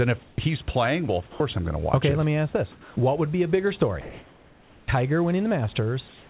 and if he's playing, well, of course I'm going to watch. Okay, it. let me ask this: What would be a bigger story, Tiger winning the Masters,